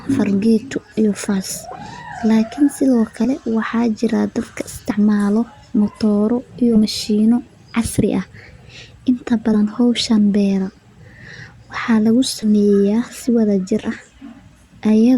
fargeto iyo fas waxaa sithokale jiraa dadka isticmalo matora iyo mashino casri ah inta badan howshan waxa lagu sameya si wadha jir ah ayago